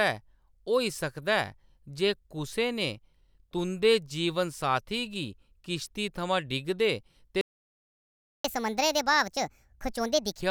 होई सकदा ऐ जे कुसै ने तुंʼदे जीवनसाथी गी किश्ती थमां डिगदे ते समुंदरै दे बहाव च खचोंदे दिक्खेआ